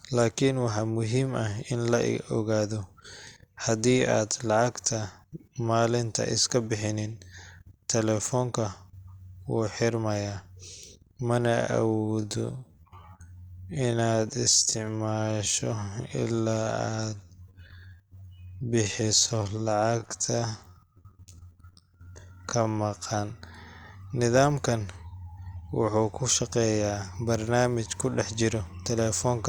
Laakiin waxaa muhiim ah in la ogaado: haddii aad lacagta maalinta iska bixinin, telefoonka wuu xirmayaa, mana awoodo inaad isticmaasho illaa aad bixiso lacagta ka maqan. Nidaamkan wuxuu ku shaqeeyaa barnaamij ku dhex jira taleefanka